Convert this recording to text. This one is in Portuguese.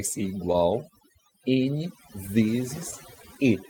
ser igual n vezes e.